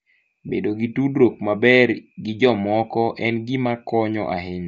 Bedo gi tudruok maber gi jomoko en gima konyo ahinya.